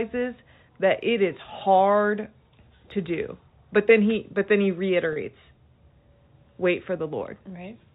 that it is hard to do. But then he but then he reiterates wait for the Lord. Right?